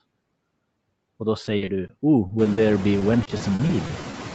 Och då säger du Oh, will there be wenches and mead?